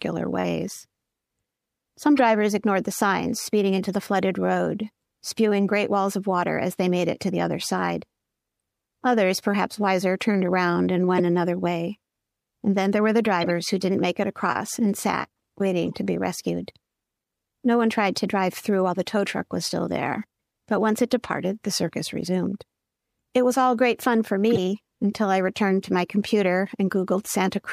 ways. Some drivers ignored the signs, speeding into the flooded road, spewing great walls of water as they made it to the other side. Others, perhaps wiser, turned around and went another way. And then there were the drivers who didn't make it across and sat, waiting to be rescued. No one tried to drive through while the tow truck was still there, but once it departed, the circus resumed. It was all great fun for me until I returned to my computer and Googled Santa